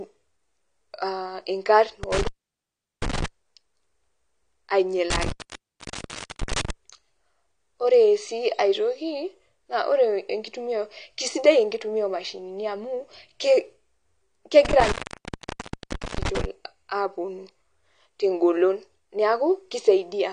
aah inkarn ainyalaki. Ore sii aitoki, naa ore enkitumiata, keisidai enkitumia omashinini amu kegira aapuonu tengolon neaki keisaidia